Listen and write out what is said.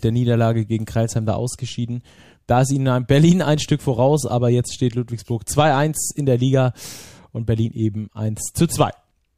der Niederlage gegen Kreilsheim da ausgeschieden. Da ist ihnen Berlin ein Stück voraus, aber jetzt steht Ludwigsburg 2-1 in der Liga und Berlin eben 1 zu 2.